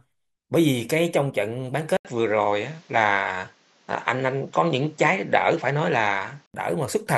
bởi vì cái trong trận bán kết vừa rồi á, là à, anh anh có những trái đỡ phải nói là đỡ mà xuất thần